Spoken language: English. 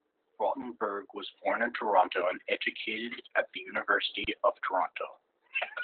Rotenberg was born in Toronto, and educated at the University of Toronto.